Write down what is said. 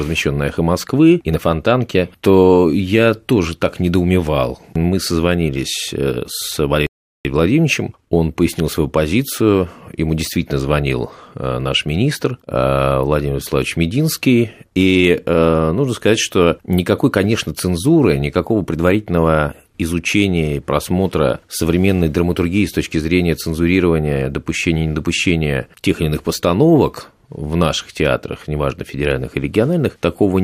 размещен на «Эхо Москвы» и на «Фонтанке», то я тоже так недоумевал. Мы созвонились созвонились э, с Валерием Владимировичем, он пояснил свою позицию, ему действительно звонил э, наш министр э, Владимир Вячеславович Мединский, и нужно сказать, что никакой, конечно, цензуры, никакого предварительного изучения и просмотра современной драматургии с точки зрения цензурирования, допущения и недопущения тех или иных постановок в наших театрах, неважно, федеральных или региональных, такого